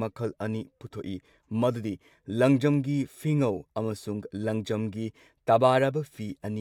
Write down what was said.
ꯃꯈꯜ ꯑꯅꯤ ꯄꯨꯊꯣꯛꯏ꯫ ꯃꯗꯨꯗꯤ ꯂꯪꯖꯝꯒꯤ ꯐꯤꯉꯧ ꯑꯃꯁꯨꯡ ꯂꯪꯖꯝꯒꯤ ꯇꯕꯥꯔꯕ ꯐꯤ ꯑꯅꯤ